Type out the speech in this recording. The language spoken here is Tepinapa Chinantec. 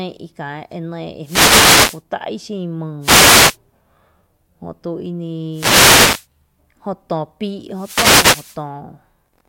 i kán e nɇ e jmⱥⱥ la kú tá’ i xin myy kö’, jötu inii jö tö píí’ jö tö i jua’ta’